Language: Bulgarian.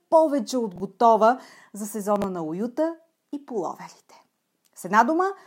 повече от готова за сезона на уюта и половерите. С една дума,